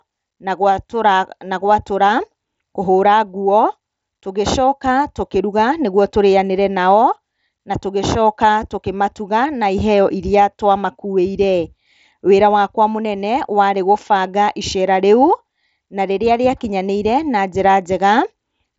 na gwatũra na gwatũra, kũhũra nguo. Tũgĩcoka tũkĩruga nĩguo tũrĩanĩre nao, na tũgĩcoka tũkĩmatuga na iheo iria twamakuĩire. Wĩra wakwa mũnene warĩ gũbanga icera rĩu, na rĩrĩa rĩakinyanĩire na njĩra njega,